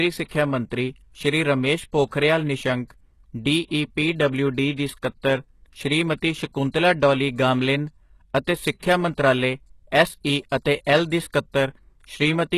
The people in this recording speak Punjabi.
ਸਿੱਖਿਆ ਮੰਤਰੀ ਸ਼੍ਰੀ ਰਮੇਸ਼ ਪੋਖਰਿਯਾਲ ਨਿਸ਼ੰਕ, ਡੀਈਪੀਡਬਲਿਊਡੀ ਦੀ ਸਕੱਤਰ ਸ਼੍ਰੀਮਤੀ ਸ਼ਕੁੰਤਲਾ ਡੌਲੀ ਗਾਮਲਿਨ, ਅਤੇ ਸਿੱਖਿਆ ਮੰਤਰਾਲੇ ਐੱਸਈ ਅਤੇ ਐੱਲ ਦੀ ਸਕੱਤਰ ਸ਼੍ਰੀਮਤੀ